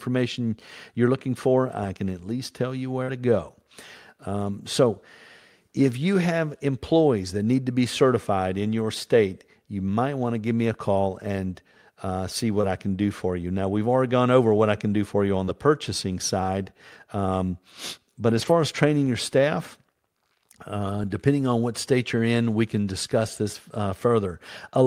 information you're looking for, I can at least tell you where to go. Um, so if you have employees that need to be certified in your state, you might want to give me a call and uh, see what I can do for you. Now, we've already gone over what I can do for you on the purchasing side. Um, but as far as training your staff, uh, depending on what state you're in, we can discuss this uh, further. A